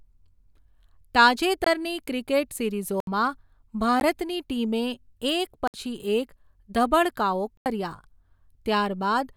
તાજેતરની ક્રિકેટ સિરીઝોમાં, ભારતની ટીમે એક પછી એક ધબડકાઓ કર્યા, ત્યારબાદ